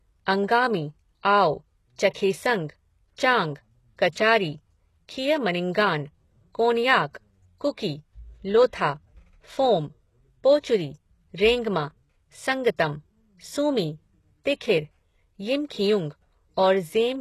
अंगामी, आओ, चखेसंग, चांग, कचारी, खियमनिंगान, कोनयाक, कुकी, लोथा, फोम, पोचुरी, रेंगमा, संगतम, सूमी, तिखिर, यिमखियुंग और ज़ेम